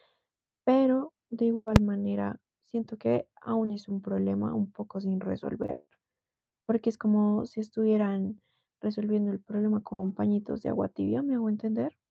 pero de igual manera siento que aún es un problema un poco sin resolver porque es como si estuvieran resolviendo el problema con pañitos de agua tibia, ¿me hago entender?